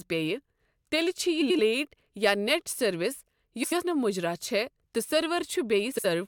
پیییہِ ، تیٛلہِ چِھ یہِ لیٹ یا نیٹ سٔروِس یوسہٕ نہٕ مٗجراہ چھے٘ تہٕ سرور چھٗ بییہ سرٕو